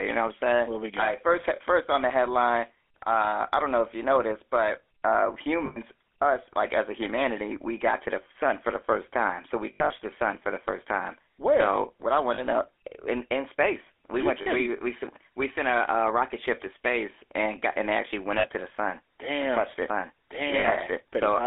You know what I'm saying? What we got? All right. First, first on the headline. Uh, I don't know if you noticed, but uh, humans, us, like as a humanity, we got to the sun for the first time. So we touched the sun for the first time. Where? So what I want to know in in space, we you went we we we sent a, a, rocket ship to space and got and they actually went up to the sun. Damn. touched it. Yeah so